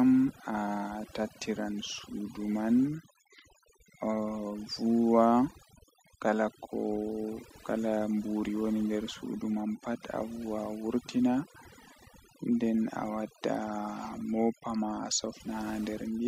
haa wuro amin kanjum woni nyande julde sulai e julde laiha julde sumai kanjum woni baawo nyalde talatin be sumai